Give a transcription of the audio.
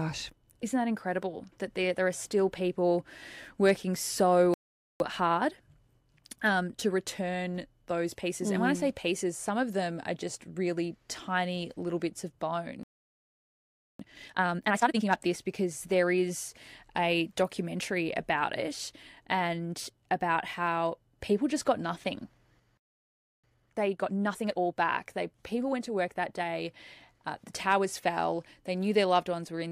Gosh. Isn't that incredible that there, there are still people working so hard um, to return those pieces? Mm. And when I mm-hmm. say pieces, some of them are just really tiny little bits of bone. Um, and I started thinking about this because there is a documentary about it and about how people just got nothing they got nothing at all back. They people went to work that day. Uh, the towers fell. They knew their loved ones were in